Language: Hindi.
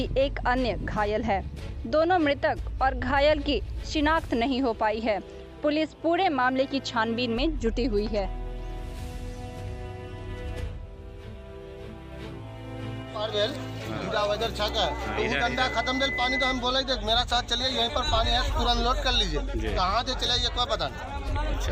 एक अन्य घायल है दोनों मृतक और घायल की शिनाख्त नहीं हो पाई है पुलिस पूरे मामले की छानबीन में जुटी हुई है हाँ, तो खत्म पानी तो हम बोले थे मेरा साथ चलिए यहीं पर पानी है तुरंत लोड कर लीजिए कहाँ से चले कोई पता नहीं अच्छा